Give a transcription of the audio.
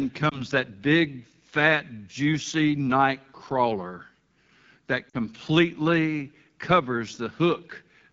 comes that big, fat, juicy night crawler that completely covers the hook